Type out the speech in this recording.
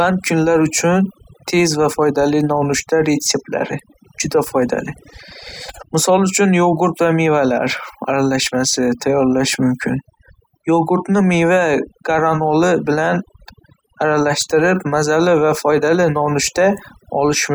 Band kunlar uchun tez va foydali nonushta retseptlari juda foydali. Misol uchun, yogurt va mevalar aralashmasi tayyorlash mumkin. Yogurtni meva va garanola bilan aralashtirib, mazali va foydali nonushta olish